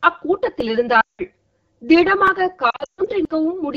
அக்கூட்டத்தில் இருந்தார்கள் திடமாக காலூன்றி நிற்கவும்